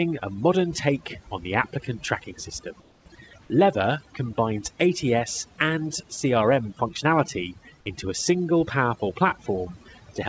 a modern take on the applicant tracking system. Lever combines ATS and CRM functionality into a single powerful platform to